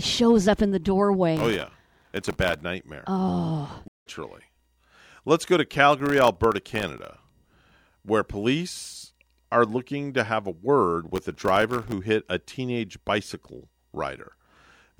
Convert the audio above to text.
shows up in the doorway. Oh, yeah. It's a bad nightmare. Oh. Literally. Let's go to Calgary, Alberta, Canada, where police are looking to have a word with a driver who hit a teenage bicycle rider,